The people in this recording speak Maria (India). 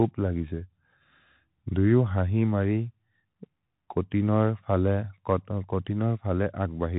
खुप् लगिसे। दुयो हहिमरि कोतिनोर् फले, कोतिनोर् फले अक्